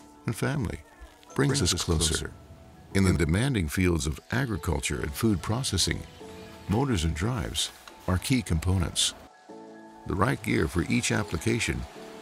and family brings us closer. In the demanding fields of agriculture and food processing, motors and drives are key components. The right gear for each application